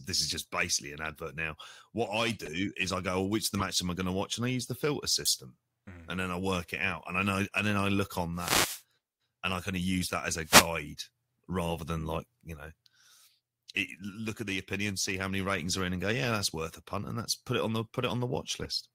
this is just basically an advert now. What I do is I go, well, which the match am I gonna watch? And I use the filter system, mm. and then I work it out, and I know, and then I look on that, and I kind of use that as a guide rather than like you know, it, look at the opinion, see how many ratings are in, and go, yeah, that's worth a punt, and that's put it on the put it on the watch list.